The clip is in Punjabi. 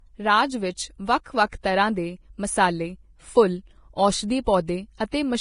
ਰਾਜ ਵਿੱਚ ਵੱਖ ਵੱਖ ਤਰ੍ਹਾਂ ਦੇ ਮਸਾਲੇ, ਫੁੱਲ, ਔਸ਼ਧੀ ਪੌਦੇ ਅਤੇ